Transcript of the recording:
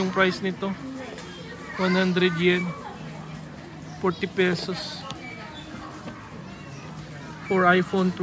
yung price nito 100 yen 40 pesos for iPhone